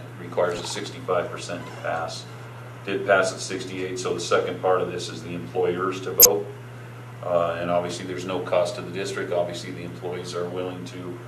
requires a 65% to pass. Did pass at 68, so the second part of this is the employers to vote. Uh, and obviously there's no cost to the district. Obviously the employees are willing to